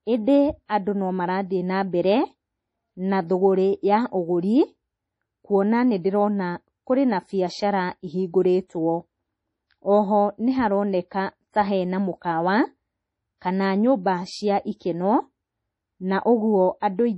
ĩndĩ andũ no marathiĩ na mbere na thũgũrĩ ya ũgũri kuona nĩndĩrona kũrĩ na biacara ihingũrĩtwo. Oho nĩharoneka ta harĩ na mũkawa kana nyũmba cia ikeno na ũguo andũ